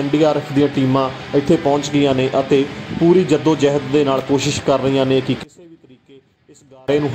NDRF ਦੀਆਂ ਟੀਮਾਂ ਇੱਥੇ ਪਹੁੰਚ ਗਈਆਂ ਨੇ ਅਤੇ ਪੂਰੀ ਜਦੋਜਹਿਦ ਦੇ ਨਾਲ ਕੋਸ਼ਿਸ਼ ਕਰ ਰਹੀਆਂ ਨੇ ਕਿ ਕਿਸੇ ਵੀ ਤਰੀਕੇ ਇਸ ਗਾਰੇ ਨੂੰ